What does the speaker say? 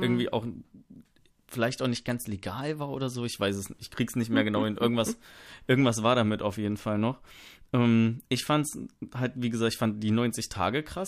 irgendwie auch vielleicht auch nicht ganz legal war oder so. Ich weiß es, nicht. ich krieg's nicht mehr genau hin. Irgendwas, irgendwas war damit auf jeden Fall noch. Ähm, ich fand's halt, wie gesagt, ich fand die 90 Tage krass,